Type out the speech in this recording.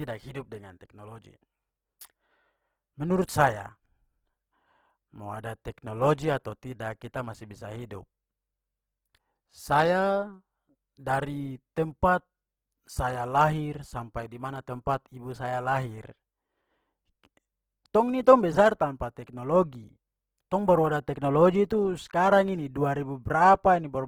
tidak hidup dengan teknologi? menurut saya, mau ada teknologi atau tidak, kita masih bisa hidup. Saya dari tempat saya lahir sampai di mana tempat ibu saya lahir, tong ini tong besar tanpa teknologi. Tong baru ada teknologi itu sekarang ini, dua ribuberapa ini baru